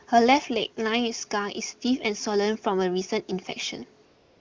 her left leg lined with scars is stiff and swollen from a recent infection